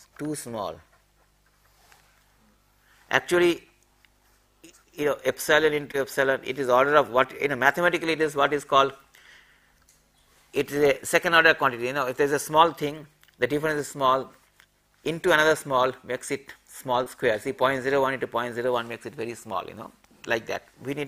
too small. Actually, you know epsilon into epsilon it is order of what you know mathematically it is what is called it is a second order quantity you know if there is a small thing the difference is small into another small makes it small square. See 0.01 into 0.01 makes it very small, you know, like that. We need